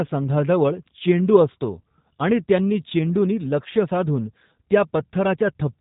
संघाजवळ चेंडु असतो आणि त्यांनी चेंडुनी लक्ष्य साधून त्या पत्थराच्या